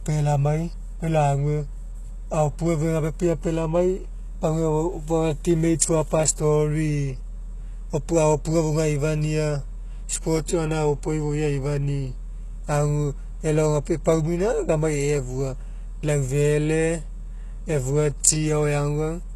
lapealai lamai lau lague aopua efua egapigapi lapealai lamai paguai team mates fou apa a'story opua aopua fouga aifania sports gaina aopua foui aifanii agua elao gapi epaumina aga lamai ea efua laufele efua tsi ao eaguau